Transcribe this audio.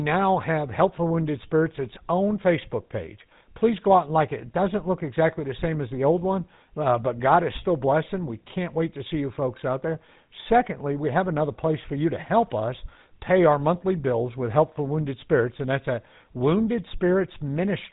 now have Help for Wounded Spirits, its own Facebook page please go out and like it. It doesn't look exactly the same as the old one, uh, but God is still blessing. We can't wait to see you folks out there. Secondly, we have another place for you to help us pay our monthly bills with Help for Wounded Spirits, and that's at Wounded Spirits